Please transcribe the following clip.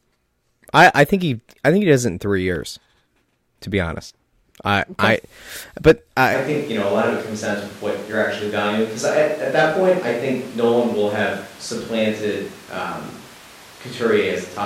I, I think he I think he does it in three years, to be honest. I, okay. I, but I think you know a lot of it comes down to what you're actually valuing because at at that point I think Nolan will have supplanted um, Couturier as the top